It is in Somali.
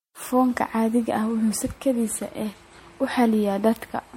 Foomkan caadi ahaan waxa uu si kedis ah u xalliyaa da'da.